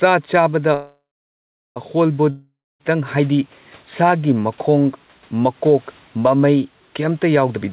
ꯁꯥ ꯆꯥꯕꯗ ꯍꯣꯜ ꯕꯣꯗꯤꯁꯤ ꯈꯇꯪ ꯍꯥꯏꯗꯤ ꯁꯥꯒꯤ ꯃꯈꯣꯡ, ꯃꯀꯣꯛ, ꯃꯃꯩ ꯀꯦꯝꯇ ꯌꯥꯎꯗꯕꯤꯗ